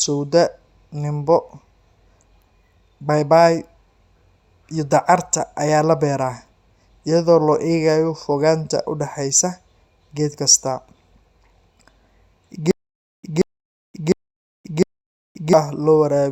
sowda, nimbo, paypay, iyo dacar ayaa la beeraa iyadoo loo eegayo fogaanta u dhaxaysa geed kasta. ah loo waraabiyaa,